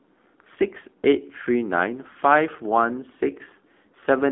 six eight three nine five one six seven